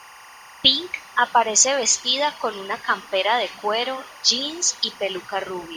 Pink aparece vestida con una campera de cuero, jeans y peluca rubia.